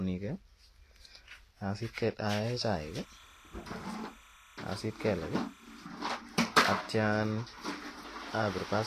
aunikee ayee chaik, asit kelek akityo abir baas